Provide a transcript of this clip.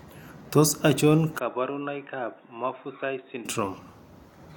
Tos achon kabarunaik ab Maffucci syndrome ?